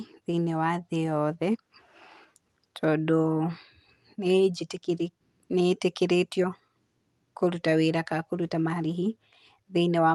thĩ-inĩ wa thĩ yothe, tondũ nĩĩnjĩtĩkĩrĩ nĩ ĩtĩkĩrĩtio kũruta wĩra ka kũruta marĩhi thĩinĩ wa